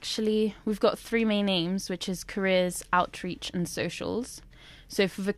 actually we've got three main aims, which is careers, outreach, and socials. So for the